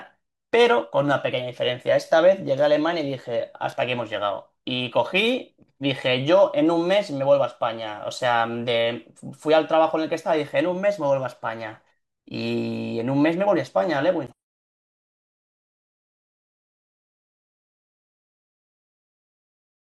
pero con una pequeña diferencia. Esta vez llegué a Alemania y dije, hasta aquí hemos llegado. Y cogí, dije, yo en un mes me vuelvo a España. O sea, de, fui al trabajo en el que estaba y dije, en un mes me vuelvo a España. Y en un mes me volví a España, Lewin.